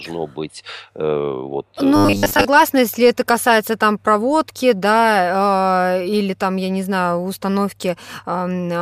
быть. Э, вот, э, ну, я согласна, если это касается там проводки, да, э, или там, я не знаю, установки эм,